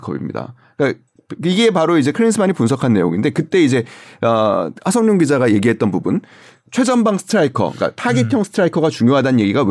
월드컵입니다. 그러니까 이게 바로 이제 클린스만이 분석한 내용인데 그때 이제 어, 하성룡 기자가 얘기했던 부분 최전방 스트라이커, 그러니까 타깃형 음. 스트라이커가 중요하다는 얘기가